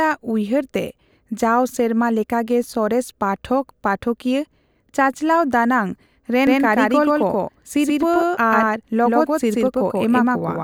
ᱟᱜ ᱩᱭᱦᱟᱹᱮ ᱛᱮ ᱡᱟᱣ ᱥᱮᱨᱢᱟ ᱞᱮᱠᱟᱜᱮ ᱥᱚᱨᱮᱥ ᱯᱟᱴᱷᱚᱠ, ᱯᱟᱴᱷᱚᱠᱤᱭᱟ, ᱪᱟᱪᱞᱟᱣ ᱫᱟᱱᱟᱝ ᱨᱮᱱᱠᱟᱹᱨᱤᱜᱚᱞ ᱠᱚ ᱥᱤᱨᱯᱟᱹ ᱟᱨ ᱞᱚᱜᱚᱫ ᱥᱤᱨᱯᱟᱹ ᱠᱚ ᱮᱢᱟ ᱠᱚᱣᱟ ᱾